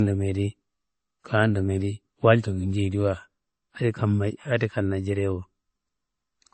krandumbedi kandumbedi walcu kinjuwodiwa adi kanaa jireyewo.